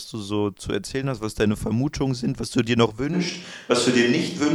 du so zu erzählen hast, was deine Vermutungen sind, was du dir noch wünschst, was du dir nicht